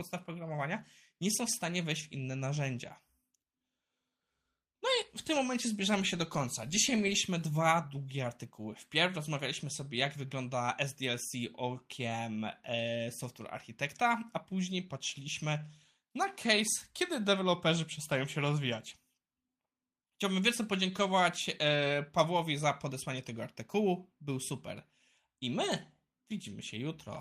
podstaw programowania, nie są w stanie wejść w inne narzędzia. No i w tym momencie zbliżamy się do końca. Dzisiaj mieliśmy dwa długie artykuły. Wpierw rozmawialiśmy sobie, jak wygląda SDLC okiem e, software architekta, a później patrzyliśmy na case, kiedy deweloperzy przestają się rozwijać. Chciałbym wielce podziękować e, Pawłowi za podesłanie tego artykułu. Był super. I my widzimy się jutro.